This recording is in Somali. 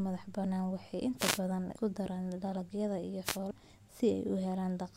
madaxa banaan waxay inta badan isku daraan dalagyada iyo xoolaha si ay u helaan dakhli